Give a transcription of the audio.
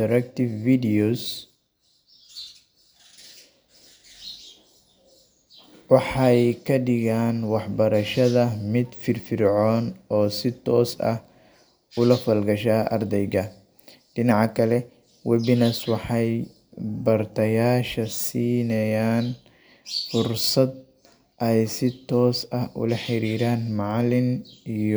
interactive videos. Waxay kadigaan wax barashadha mid firfir cown oo so toos ah ula falgasha ardayga. Dinaca kale webalous waxay bartayasha sinayan fursad ay si toos ah ula xariran macalin iyo